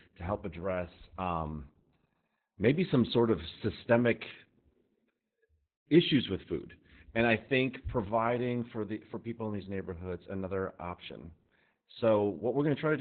to help address um, maybe some sort of systemic issues with food and I think providing for the for people in these neighborhoods another option. So what we're going to try to do